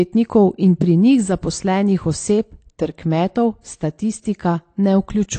podjetnikov in pri njih zaposlenih oseb ter kmetov statistika ne vključuje.